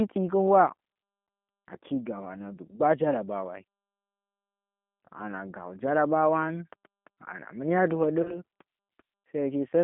ula aki gahwanə dɨgba jarabawaing ana gau jarabawaing hɨn’a mɨnia dɨhoɗə sai nji sənə